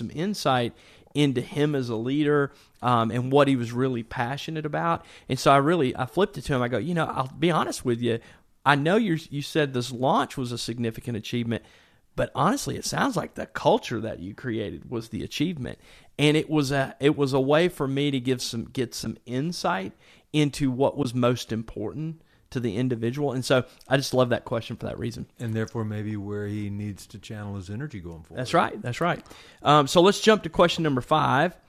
insight into him as a leader um, and what he was really passionate about. And so I really, I flipped it to him. I go, you know, I'll be honest with you. I know you you said this launch was a significant achievement, but honestly, it sounds like the culture that you created was the achievement. And it was a it was a way for me to give some get some insight into what was most important to the individual. And so I just love that question for that reason. And therefore, maybe where he needs to channel his energy going forward. That's right. That's right. Um, so let's jump to question number five.